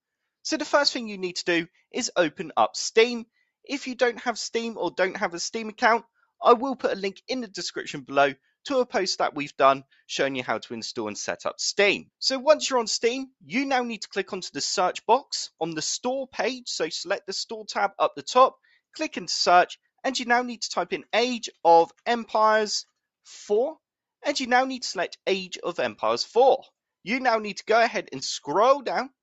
So the first thing you need to do is open up Steam. If you don't have Steam or don't have a Steam account, I will put a link in the description below to a post that we've done showing you how to install and set up Steam. So once you're on Steam, you now need to click onto the search box on the store page. So select the store tab up the top, click into search, and you now need to type in Age of Empires 4, and you now need to select Age of Empires 4. You now need to go ahead and scroll down,